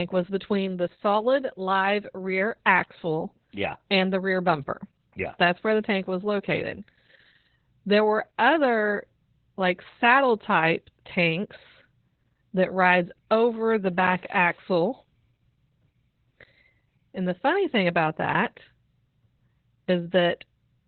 was between the solid live rear axle, yeah, and the rear bumper. Yeah. That's where the tank was located. There were other like saddle type tanks that rides over the back axle and the funny thing about that is that